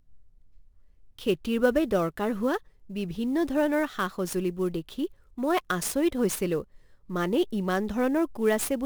খেতিৰ বাবে দৰকাৰ হোৱা বিভিন্ন ধৰণৰ সা সঁজুলিবোৰ দেখি মই আচৰিত হৈছিলোঁ। মানে ইমান ধৰণৰ কোৰ আছে